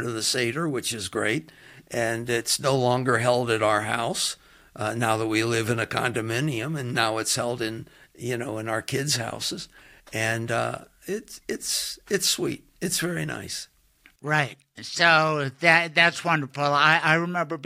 of the seder, which is great. And it's no longer held at our house uh, now that we live in a condominium, and now it's held in you know in our kids' houses. And uh, it's it's it's sweet. It's very nice. Right. So that that's wonderful. I, I remember